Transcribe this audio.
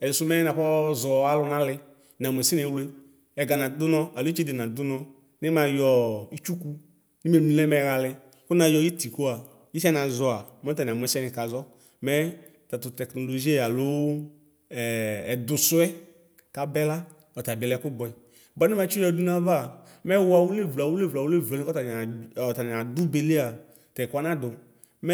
edisʋ mɛ nafozɔ alʋ nali namʋ ɛsɛ newle ɛga nadʋ nɔ alo itsede nadʋ nɔ ninxayɔ itsʋkʋ nine nili nɛmɛ xali kʋnayɔ itikoa itiɛ nazɔa mɛ ɔtani amʋ ɛsɛ nikazɔ mɛ tatʋ tɛknoloɣi alo ɛ ɛdʋsʋɛ abɛ la ɔtɔtabilɛ ɛkʋ bʋɛ bʋa nimatsi yoyadʋ nayava mʋ wʋ alevle awʋleve awʋlewle anɛkʋ ɔtani adzɔa ɔtani adʋ belia tɛkʋ wa nadʋ mɛ